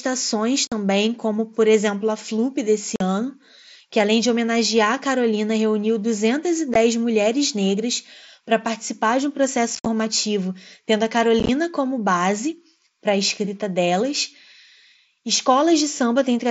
manifestações também, como, por exemplo, a FLUP desse ano, que além de homenagear a Carolina, reuniu 210 mulheres negras para participar de um processo formativo, tendo a Carolina como base para a escrita delas. Escolas de samba têm